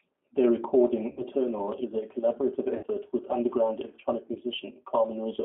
Their recording "Eternal" is a collaborative effort with underground electronic musician, Carmen Rizzo.